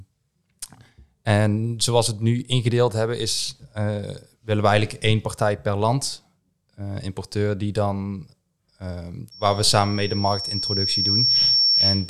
en zoals we het nu ingedeeld hebben, is willen we eigenlijk één partij per land, eh, importeur, die dan, ehm, waar we samen mee de marktintroductie doen. En